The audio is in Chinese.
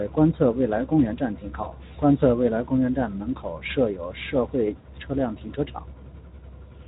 观测未来公园站停靠：观测未来公园站门口设有社会车辆停车场。